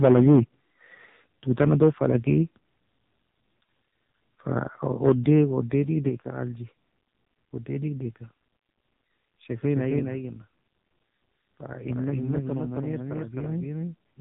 fala ke taue tana ton falaki fa odaie odaie odaie digedeaka aljee odaie digedeaka shefeyina eagina. Eng taron manika لكن